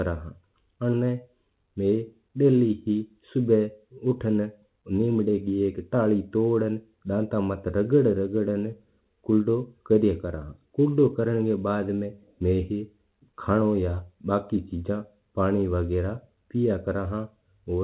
करा